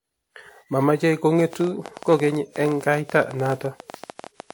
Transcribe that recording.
Mameche kung'etu kukeny eng' kaita noto